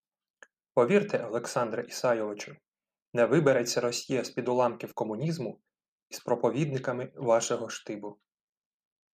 Повірте, Олександре Ісайовичу, не вибереться Росія «з-під уламків комунізму» із проповідниками вашого штибу